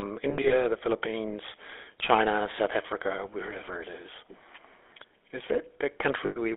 India, the Philippines, China, South Africa, wherever it is. Is that the country we